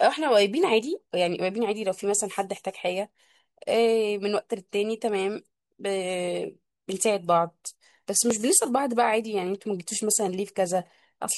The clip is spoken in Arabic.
لا احنا قريبين عادي يعني قريبين عادي لو في مثلا حد احتاج حاجه آه، من وقت للتاني تمام ب... بنساعد بعض بس مش بنسأل بعض بقى عادي يعني انتوا ما جيتوش مثلا ليه في كذا اصل